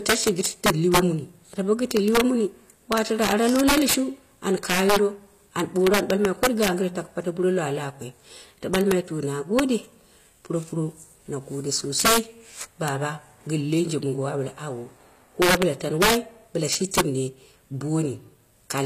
tashi shi gitiru luwemuni, ata bo gɗtɗru luwemuni watira ara lalushu an kayiro an ɓoro an ɓakomai taku gangɨre ku taku pate burohwa lwa koi ata ɓalmai to na gode. Puropuro na gode sosai baba gɨn lenje mongo a ɓale awo, kowa ɓɨla wai bɨla shi tɨmne booni kalla